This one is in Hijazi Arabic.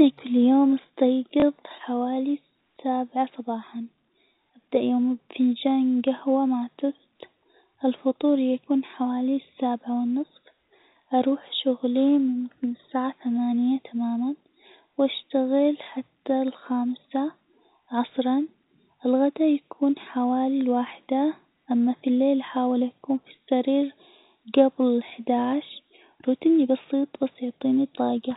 كل يوم استيجظ حوالي سبعة صباحا، أبدأ يومي بفنجان جهوة مع توست، الفطور يكون حوالي السابعة والنصف، أروح شغلي من الساعة ثمانية تمامًا، وأشتغل حتى الخامسة عصرا، الغداء يكون حوالي الواحدة، أما في الليل أحاول يكون في السرير قبل أحدى عشر، روتيني بسيط بسيط